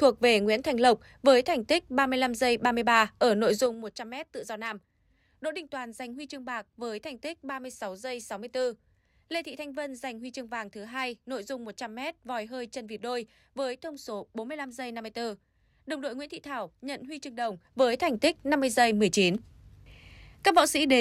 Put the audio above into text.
thuộc về Nguyễn Thành Lộc với thành tích 35 giây 33 ở nội dung 100m tự do nam. Đỗ Đình Toàn giành huy chương bạc với thành tích 36 giây 64. Lê Thị Thanh Vân giành huy chương vàng thứ hai nội dung 100m vòi hơi chân vịt đôi với thông số 45 giây 54. Đồng đội Nguyễn Thị Thảo nhận huy chương đồng với thành tích 50 giây 19. Các võ sĩ đến